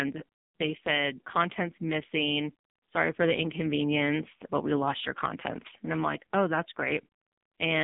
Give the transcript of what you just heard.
they said contents missing. Sorry for the inconvenience, but we lost your contents. And I'm like, "Oh, that's great." And